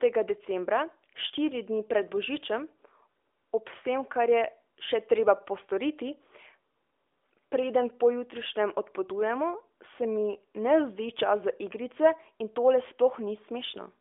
decembra, štiri dni pred božičem, ob vsem, kar je še treba postoriti, preden pojutrišnjem odpotujemo, se mi ne zdi čas za igrice in tole sploh ni smešno.